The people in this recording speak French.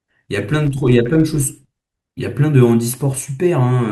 Il y a plein de tro- il y a plein de choses, il y a plein de handisports super, hein.